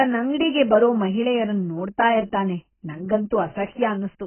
ತನ್ ಅಂಗ್ಡಿಗೆ ಬರೋ ಮಹಿಳೆಯರನ್ ನೋಡ್ತಾ ಇರ್ತಾನೆ ನಂಗಂತೂ ಅಸಹ್ಯ ಅನ್ನುಸ್ತು.